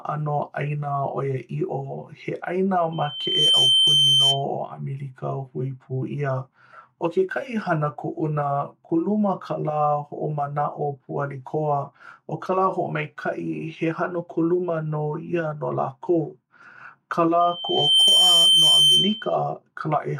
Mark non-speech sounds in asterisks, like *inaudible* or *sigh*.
ʻano ʻāina ʻoiaʻiʻo *noise* he ʻāina makeʻe aupuni nō ʻo ʻamelika hui pū ʻia *noise* ʻo kekahi hana kuʻuna *noise* kuluma ka lā hoʻomanaʻo pūʻali koa *noise* ʻo ka lā hoʻomaikaʻi he hana kuluma nō ia no lākou *noise* ka lā kūʻokoʻa no ʻamelika ka lā